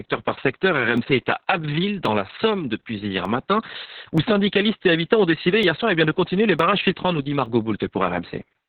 secteur par secteur. RMC est à Abbeville, dans la Somme, depuis hier matin, où syndicalistes et habitants ont décidé hier soir eh bien, de continuer les barrages filtrants, nous dit Margot Boult pour RMC.